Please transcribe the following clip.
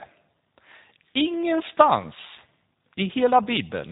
Ingenstans i hela Bibeln